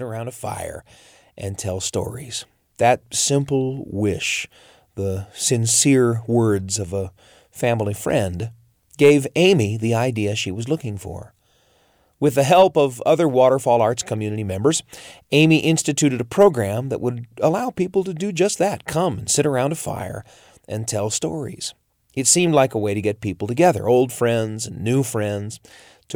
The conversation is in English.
around a fire and tell stories. That simple wish, the sincere words of a family friend, gave Amy the idea she was looking for. With the help of other Waterfall Arts community members, Amy instituted a program that would allow people to do just that come and sit around a fire and tell stories. It seemed like a way to get people together, old friends and new friends, to